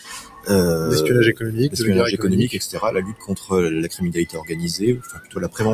l'espionnage euh, économique, etc., la lutte contre la criminalité organisée, enfin plutôt la prévention